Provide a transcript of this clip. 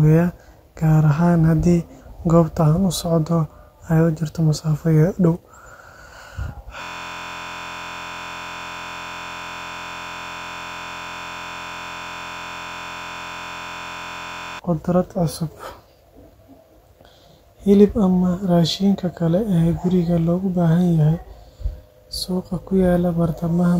lugeeyaa, gaar ahaan haddii goobta aan u socdo ay u jirto masaafo dhow. khudrad cusub, hilib ama raashinka kale ee guriga loogu baahan yahay. Suuqa ku yaal bartamaha